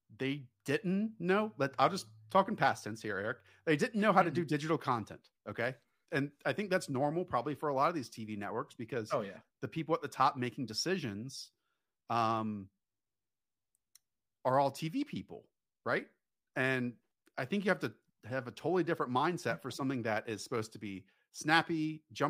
they didn't know. Let I'll just talking past tense here, Eric. They didn't know how to do mm. digital content. Okay, and I think that's normal probably for a lot of these TV networks because oh yeah, the people at the top making decisions. Um, are all TV people, right? And I think you have to have a totally different mindset for something that is supposed to be snappy, jump